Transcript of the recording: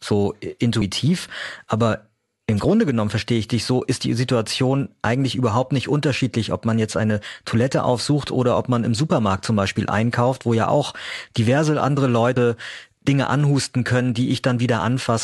so intuitiv. Aber im Grunde genommen verstehe ich dich so, ist die Situation eigentlich überhaupt nicht unterschiedlich, ob man jetzt eine Toilette aufsucht oder ob man im Supermarkt zum Beispiel einkauft, wo ja auch diverse andere Leute Dinge anhusten können, die ich dann wieder anfasse